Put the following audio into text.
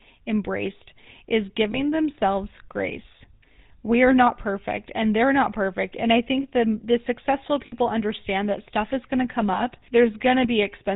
embraced is giving themselves grace. We are not perfect and they're not perfect. And I think the, the successful people understand that stuff is going to come up. There's going to be expenses